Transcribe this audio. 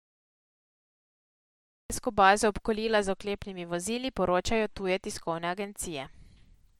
padalsko bazo obkolila z oklepnimi vozili, poročajo tuje tiskovne agencije.